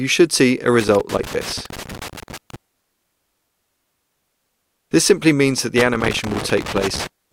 you should see a result like this. This simply means that the animation will take place